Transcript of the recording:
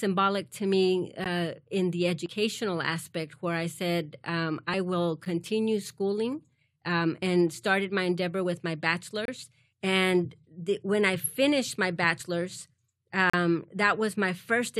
symbolic to me uh, in the educational aspect, where I said, um, I will continue schooling um, and started my endeavor with my bachelor's. And the, when I finished my bachelor's, um, that was my first